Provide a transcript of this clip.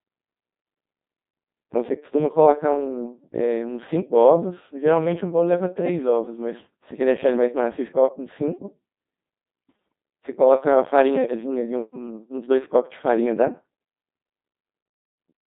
Então você costuma colocar um, é, uns cinco ovos. Geralmente um bolo leva três ovos, mas se você quer deixar ele mais macio, você coloca uns cinco. Você coloca a farinhazinha ali, um- uns dois copos de farinha, dá?